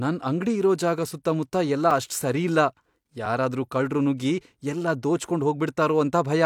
ನನ್ ಅಂಗ್ಡಿ ಇರೋ ಜಾಗ ಸುತ್ತಮುತ್ತ ಎಲ್ಲ ಅಷ್ಟ್ ಸರಿ ಇಲ್ಲ, ಯಾರಾದ್ರೂ ಕಳ್ರು ನುಗ್ಗಿ ಎಲ್ಲ ದೋಚ್ಕೊಂಡ್ ಹೋಗ್ಬಿಡ್ತಾರೋ ಅಂತ ಭಯ